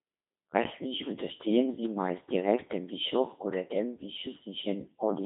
Rechtlich unterstehen sie meist direkt dem Bischof oder dem Bischöflichen